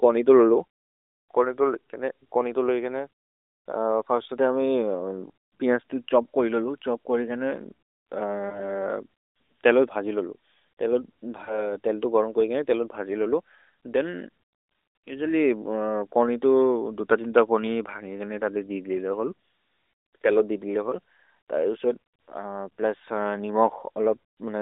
कनि तो लोलो। कनि तो लोलो केने फस्त ते अमे पियन्स् तो छोप् कोइ लोलो। छ्होप् कोइ केने तेलोर् भजि लोलो। तेलोर् तेल् तो गरम् कोइ केने, तेलोर् भजि लोलो। थेन् उसुअल्ल्य् कनि तो दुत जिन्त कनि भगि केने तदे दिद् गिले होल्। तेलोर् दिद् गिले होल्। थेन् योउ शोउल्द् प्लचे निमक्